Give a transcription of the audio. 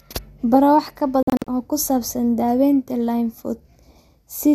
Baro wax badan oo ku saabsan daaweynta lymphocytic